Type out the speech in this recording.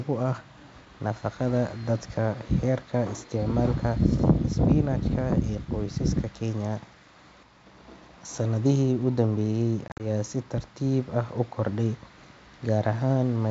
oguah nafagada dadka herka isticmalka isbinajka ee qoysaska kenya, sanadihi ogudambeye aya si tartib ah u korday gaar ahan